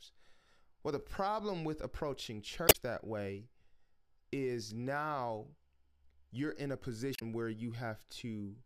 Well, the problem with approaching church that way is now you're in a position where you have to